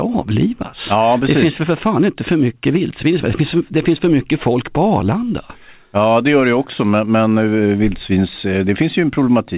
avlivas. Ja, det finns för, för fan inte för mycket vildsvin det finns, det finns för mycket folk på Arlanda. Ja, det gör det också, men, men eh, vildsvins, eh, det finns ju en problematik,